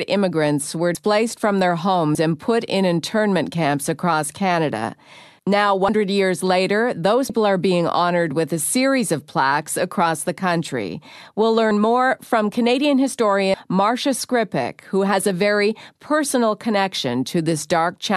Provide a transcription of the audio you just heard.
immigrants were displaced from their homes and put in internment camps across Canada. Now, 100 years later, those people are being honored with a series of plaques across the country. We'll learn more from Canadian historian Marsha Skrypuch, who has a very personal connection to this dark